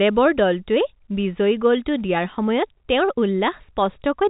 কেলেবৰ দলটোৱে বিজয়ী গ'লটো দিয়াৰ সময়ত তেওঁৰ উল্লাস স্পষ্টকৈ